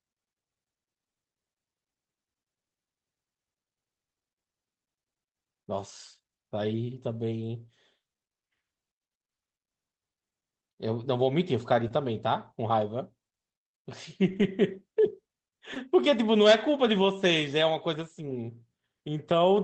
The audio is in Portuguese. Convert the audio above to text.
Nossa. Aí também eu não vou mentir, eu ficaria também, tá? Com raiva. Porque, tipo, não é culpa de vocês, é uma coisa assim. Então,